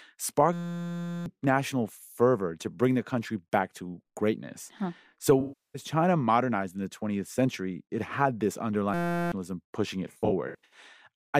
sparked deep national fervor to bring the country back to greatness. Huh. So, China modernized in the 20th century, it had this underlying nationalism pushing it forward. I